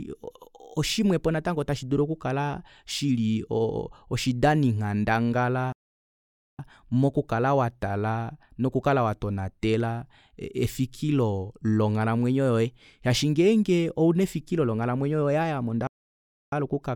oshimwepo natango tashi dulu okukala shili oo oshidani nghandangala mokukala watala noku kala watonatela efikolo longhalamwenyo yoye shaashi ngeenge ouna efikilo longhalamwenyo yoye aaye ame ondahala